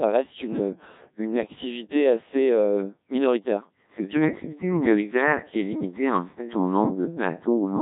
reste une, activité assez minoritaire c'est une activité minoritaire qui est limitée en fait au nombre de bateaux, au nombre